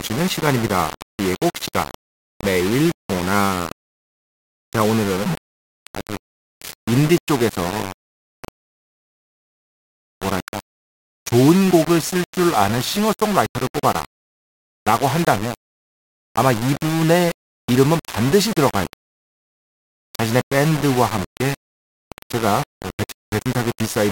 주시는 시간입니다. B의 곡 시간 매일 코나 자 오늘은 아주 인디 쪽에서 어 뭐랄까 좋은 곡을 쓸 줄 아는 싱어송라이터를 꼽아라 라고 한다면 아마 이분의 이름은 반드시 들어가야 될 겁니다. 자신의 밴드와 함께 제가 뭐 배, 배순탁의